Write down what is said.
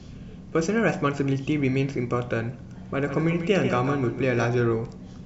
personal responsibility remains important but the community and government will play A larger role